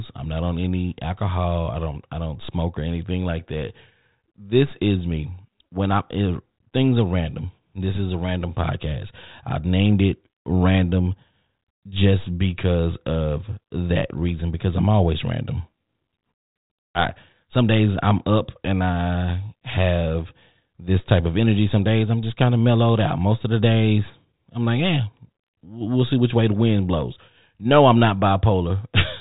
I'm not on any alcohol. I don't I don't smoke or anything like that. This is me. When I'm things are random. This is a random podcast. I've named it random just because of that reason, because I'm always random. I some days I'm up and I have this type of energy. Some days I'm just kind of mellowed out. Most of the days I'm like, yeah, we'll see which way the wind blows. No, I'm not bipolar,